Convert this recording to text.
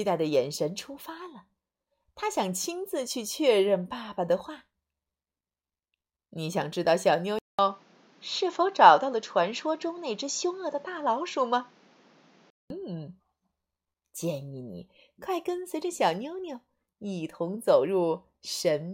待的眼神出发了。他想亲自去确认爸爸的话。你想知道小妞妞是否找到了传说中那只凶恶的大老鼠吗？嗯，建议你快跟随着小妞妞，一同走入神